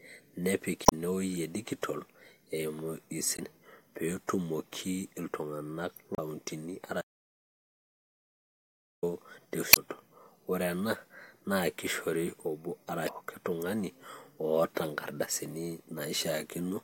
government nepik ene wueji e digital eimu ecitizen pee etumoki iltunganak nkauntini arashu tesiokinot, ore ena na kishori obbo asu poooki tungani oota nkardasini naaishaakino.